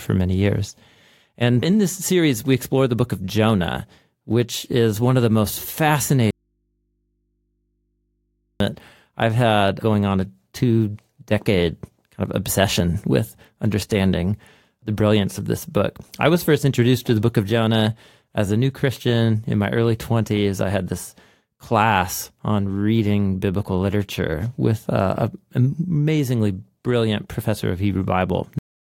for many years. And in this series, we explore the book of Jonah, which is one of the most fascinating, Testament. I've had going on a two decade kind of obsession with understanding the brilliance of this book. I was first introduced to the book of Jonah as a new Christian in my early 20s. I had this class on reading biblical literature with an amazingly brilliant professor of Hebrew Bible